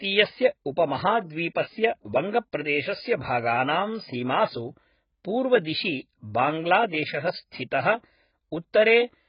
भारतीयस्य उपमहाद्वीपस्य वङ्गप्रदेशस्य भागानां सीमासु पूर्वदिशि बाङ्ग्लादेशः स्थितः, उत्तरे